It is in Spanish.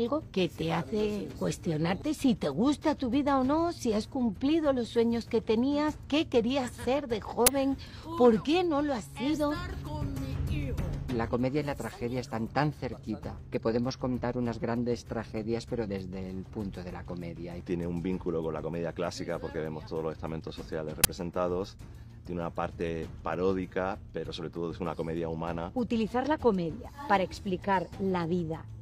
algo que te hace cuestionarte si te gusta tu vida o no, si has cumplido los sueños que tenías, qué querías ser de joven, por qué no lo has sido la comedia y la tragedia están tan cerquita que podemos contar unas grandes tragedias, pero desde el punto de la comedia. Tiene un vínculo con la comedia clásica porque vemos todos los estamentos sociales representados. Tiene una parte paródica, pero sobre todo es una comedia humana. Utilizar la comedia para explicar la vida,